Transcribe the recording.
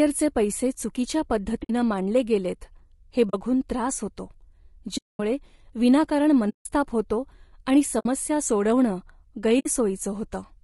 कुरिअरचे पैसे चुकीच्या पद्धतीनं मांडले गेलेत हे बघून त्रास होतो, ज्यामुळे विनाकारण मनस्ताप होतो आणि समस्या सोडवणं गैरसोयीचं होतं.